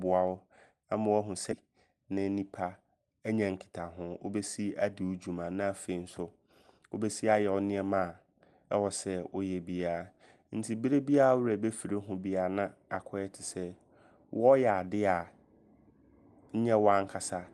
bɛboa ama wahu seneɛ ne nnipa anya nkitaho. Wobɛsi adi wo dwuma. Na afei nso wobɛsi ayɛ wo nneɛma a ɛwɔ sɛ woyɛ biaa. Nti berɛ biaa wo werɛ bɛfiri wo ho biaa na akɔyɛ tesɛ wɔɔyɛ adea nyɛ woaa nkasa